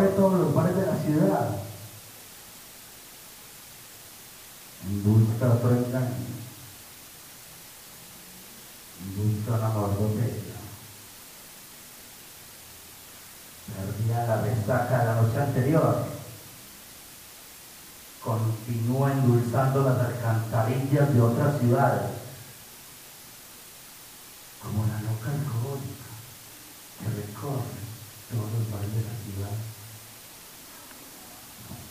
todos los bares de la ciudad en busca de otro engaño, en busca de una mejor botella. Perdía la resaca de la noche anterior continúa endulzando las alcantarillas de otras ciudades, como la loca alcohólica que recorre todos los bares de la ciudad